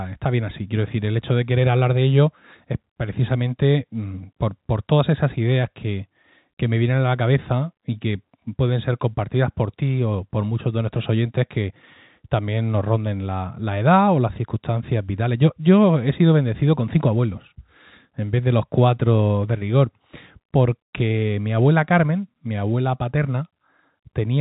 está bien así. Quiero decir, el hecho de querer hablar de ello es precisamente mm, por, todas esas ideas que, me vienen a la cabeza y que pueden ser compartidas por ti o por muchos de nuestros oyentes que también nos ronden la, la edad o las circunstancias vitales. Yo, yo he sido bendecido con cinco abuelos en vez de los cuatro de rigor, porque mi abuela Carmen, mi abuela paterna, tenía